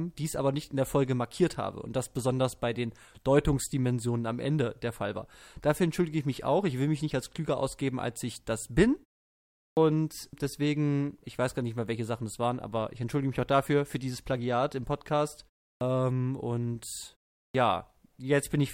dies aber nicht in der Folge markiert habe und das besonders bei den Deutungsdimensionen am Ende der Fall war. Dafür entschuldige ich mich auch. Ich will mich nicht als klüger ausgeben, als ich das bin. Und deswegen, ich weiß gar nicht mehr, welche Sachen es waren, aber ich entschuldige mich auch dafür, für dieses Plagiat im Podcast. Ähm, und ja, jetzt bin ich